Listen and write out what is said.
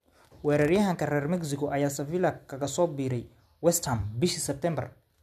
Weeraryahanka reer Mexico ayaa Sevilla kaga soo biiray West Ham bishii September.